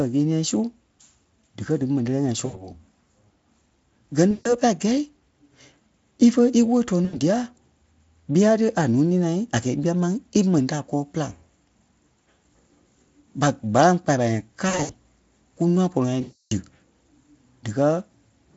kɛ-ɣeniɛ su díkɛ dí mɛni lɛ́lɛ-ŋai sɔlɔ Gɛ pâi kɛ̂i ífe íwoli tɔɔ dia ɓîa tí a ǹúui nina a gɛɛ ɓîa máŋ í mɛni da kɔɔ-pîlaŋ. ɓa gbalaŋ kpaya-kpaya ŋai kâai kú nûa pɔlɔ-ŋai zi díkɛ